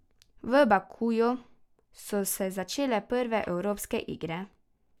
V Bakuju so se začele prve evropske igre.